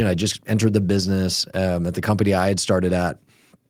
I just entered the business um, at the company I had started at.